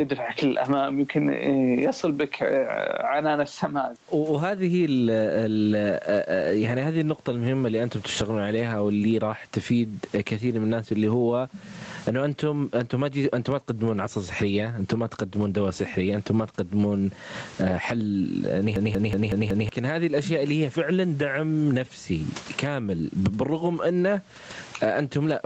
يدفعك للامام يمكن يصل بك عنان السماء وهذه الـ الـ يعني هذه النقطه المهمه اللي انتم تشتغلون عليها واللي راح تفيد كثير من الناس اللي هو انه انتم انتم ما جي انتم ما تقدمون عصا سحريه، انتم ما تقدمون دواء سحري، انتم ما تقدمون آه، حل لكن هذه الاشياء اللي هي فعلا دعم نفسي كامل بالرغم انه آه، انتم لا